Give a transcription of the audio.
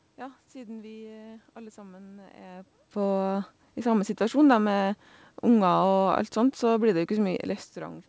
Ja, siden vi alle sammen er på i samme situasjon, da, med unger og alt sånt så blir det jo ikke så mye restaurantspising